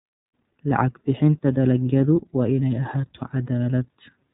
Lacag bixinta dalagyadu waa inay ahaato cadaalad.